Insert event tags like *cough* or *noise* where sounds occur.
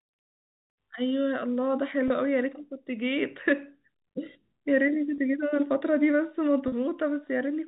ايوه الله ده حلو قوي يا ريتني كنت جيت *laughs* يا ريتني كنت جيت انا الفتره دي بس مضغوطه بس يا ريتني